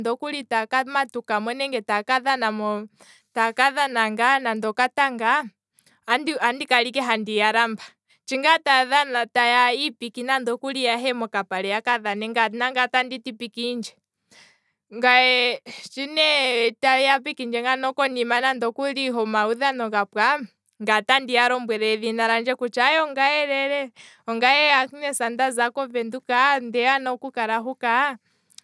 okuli taya kamatukamo nenge taya kadhana mo, taya kadhana ngaa nande okatanga, andi kala ike handi ya lamba, sho ngaa taya ipiki yahe mokapale nangaye oteti pikiindje, ngaye ne sho taya pikindje ngano konima ho maudhano gapwa, ngaye otandi ya lombwele edhina lyandje onagaye lelele, onagye agnes ndaza kovenduka, ondeya ne oku kala huka